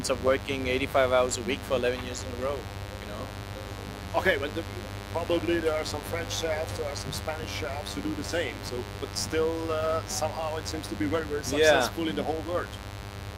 of working 85 hours a week for 11 years in a row. You know. Okay, but the, probably there are some French chefs, there are some Spanish chefs who do the same. So, but still, uh, somehow it seems to be very, very successful yeah. in the whole world.